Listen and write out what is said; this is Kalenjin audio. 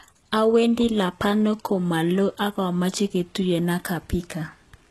Awendi Lebanon ko ma lo ak apache ketugen ak kabika."